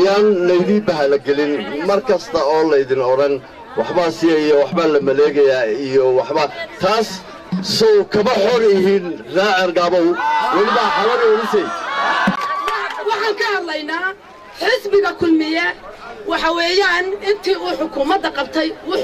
yaan laydii bahalagelin mar kasta oo laydin odhan waxbaa siyayaa waxbaa la maleegayaa iyo waxbaa taas sow kama xor ihiin raacer gaabow welibaa xawarisay waxaan ka hadlaynaa xisbiga kulmiye waxa weeyaan intii uu xukuumadda qabtay wuxuu